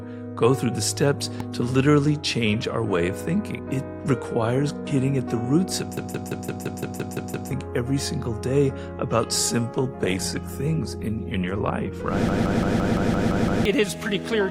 go through the steps to literally change our way of thinking. It requires getting at the roots of think every single day about simple, basic things in, in your life, right? it is pretty clear,